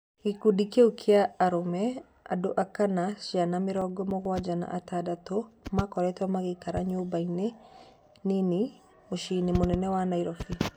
Gĩkundi kĩu kĩa arũme, andũ aka na ciana mĩrongo mũgwanja na atandatũ makoretwo magĩikara nyũmbainĩ nini muciĩinĩ mũnene wa Nairobi.